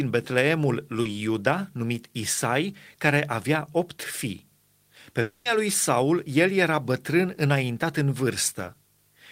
Betleemul lui Iuda, numit Isai, care avea opt fii. Pe lui Saul, el era bătrân înaintat în vârstă.